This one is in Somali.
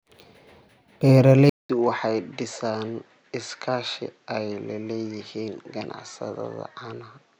Beeraleydu waxay dhisayaan iskaashi ay la leeyihiin ganacsatada caanaha.